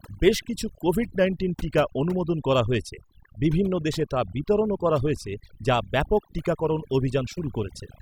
বেশ কিছু COVID nineteen টীকা অনুমোদন করা হয়েছে। বিভিন্ন দেশে তা বিতরণও করা হয়েছে, যা ব্যাপক টিকাকরণ অভিযান শুরু করেছে।